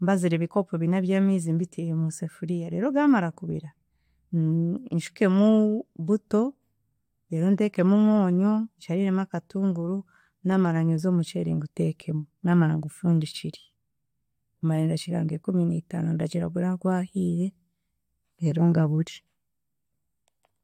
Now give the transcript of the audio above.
mbazire ebikopo bina by'amiizi mbitire musefuriya, reero gamara kubira nshukemu buto reero ntekemu omwonyo, nshariremu akatunguru, naamara nyooze omuceeri ngutekemu, naamara ngufundikire maare endakiika nka ikumi nitaano ndagira gura gwahire reero ngabure.